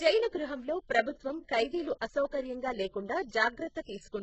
jail గృహంలో ప్రభుత్వం ఖైదీలు అసౌకర్యంగా లేకుండా జాగ్రత్త